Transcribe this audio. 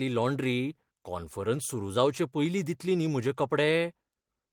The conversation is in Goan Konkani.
लॉन्ड्री कॉन्फरन्स सुरू जावचे पयलीं दितली न्ही म्हजे कपडे?